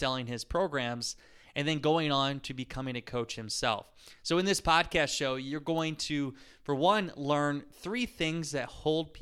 selling his programs and then going on to becoming a coach himself. So, in this podcast show, you're going to, for one, learn three things that hold